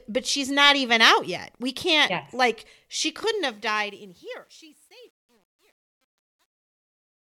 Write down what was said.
but she's not even out yet. We can't yes. like she couldn't have died in here. She's safe in here in my belly.